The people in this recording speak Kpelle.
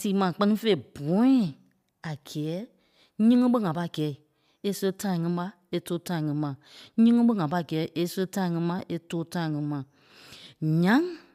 tíi mai kpɛ́ni fêi pɔ̃yɛɛ a gɛɛ nyíŋi ɓé ŋa pâi gɛi è sia time ŋí mai e too time ŋí mai. Nyíŋi ɓe ŋa pâi gɛi è sia time ŋí mai è too time ŋí mai. Ńyaŋ